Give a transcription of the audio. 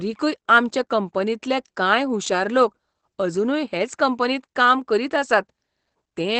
तरीकय आमचे कंपनींतले कांय हुशार लोक अजूनय हेच कंपनींत काम करीत आसात तें